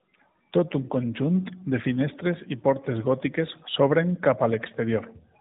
Tot un conjunt de finestres i portes gòtiques s'obren cap a l'exterior.